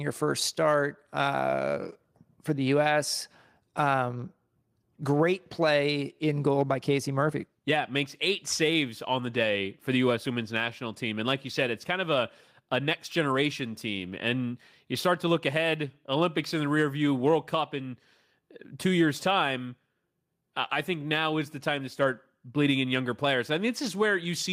your first start uh, for the U.S. Um, great play in goal by Casey Murphy. Yeah, makes eight saves on the day for the U.S. Women's National Team, and like you said, it's kind of a a next generation team, and you start to look ahead. Olympics in the rear view, World Cup in two years' time. I think now is the time to start bleeding in younger players. I mean, this is where you see